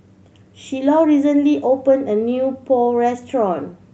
Shiloh recently opened a new Pho restaurant